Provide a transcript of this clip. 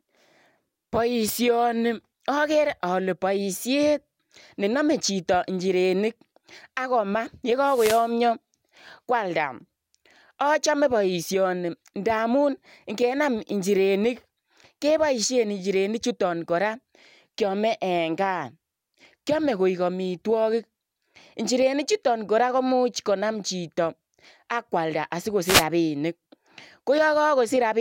Boisioni agere ale boisiet ne name chitoo injirenik ako maah ye kagoyamya kwaldaa achame boisioni ndamuun ingenam injerenik kebaisheen injirenik chutoon kora kyame en gaah , kyame koek amitwagiik injerenik chutoon kora komuuch konaam chitoo akwalda asikosiich rapinik ko yaan kakosiich